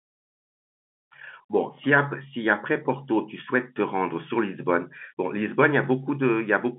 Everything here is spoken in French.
Bon, si, ap- si après Porto, tu souhaites te rendre sur Lisbonne, bon, Lisbonne, il y a beaucoup de, il y a beaucoup